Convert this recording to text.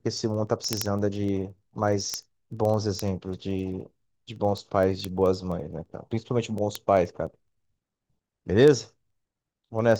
esse mundo tá precisando é de mais bons exemplos, de, de bons pais, de boas mães, né, cara? Principalmente bons pais, cara. Beleza? Vou nessa